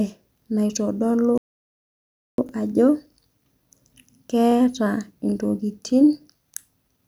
naitodolu ajo keata intokitin